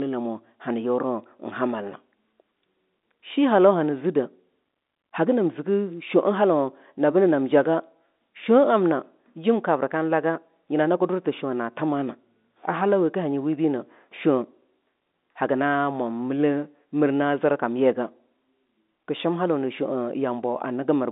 millelamunye ani yurin ein hamalna. shi halau hani zidde hagi nam zikki sheaw halau na bii na nam jaahga sheaw amna, jem kabra kan lagga nyina naki durtta sheaw na thamanah a halauwe kii hanyi wii bine sheaw haggina mwam mille mir na zir kamyiga kii shim halau na sheaw yambo niggi mir